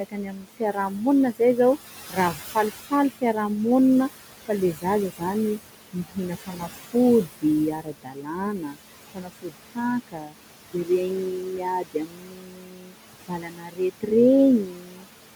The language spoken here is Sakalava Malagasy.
amin'ny fiarahamonina zay zao ra- falifaly fiarahamonina fa le zaza zany mihina fanafody ara-dalàgna, fanafody hanka de regny miady amin'ny valan'arety regny.